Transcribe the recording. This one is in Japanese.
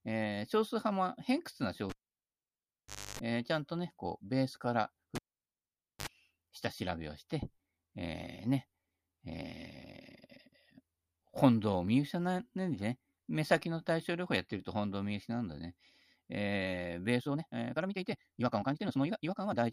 えー、少数派も偏屈な少えちゃんとね、こう、ベースから振下調べをして、えね、えー、本堂を見失わないでね、目先の対症療法やってると本土見失うんだね。えー、ベースをね、えー、から見ていて、違和感を感じているのは、その違和感は大事